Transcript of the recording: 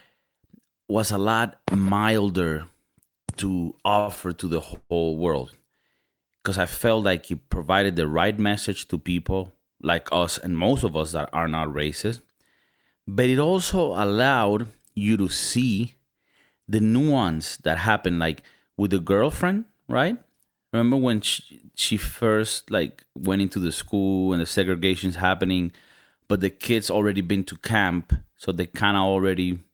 was a lot milder to offer to the whole world. Because I felt like it provided the right message to people like us and most of us that are not racist. But it also allowed you to see the nuance that happened, like with the girlfriend, right? remember when she, she first like went into the school and the segregation's happening, but the kids already been to camp, so they kind of already